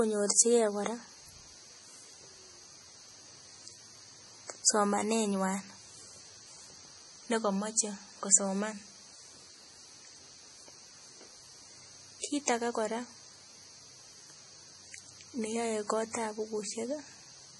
konyorchigee kora somanet nywan nekomoche kosoman kit age kora neyoe kotab bukusiek